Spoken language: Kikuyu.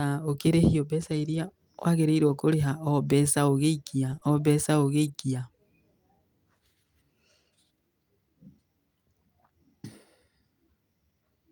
ukĩrĩhio mbeca ĩrĩa wagĩrĩirwo kurĩha, o mbeca ũgĩikia, o mbeca ũgĩikia.